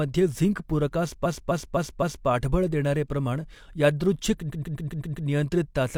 zinc पूरकास पाठबळ देणारे प्रमाण यादृच्छिक नियंत्रित